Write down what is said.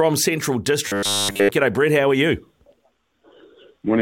from Central Districts Cricket. G'day, Brett. How are you? Morning,